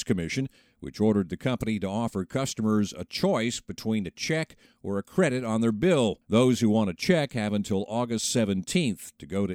Commission, which ordered the company to offer customers a choice between a check or a credit on their bill. Those who want a check have until August 17th to go to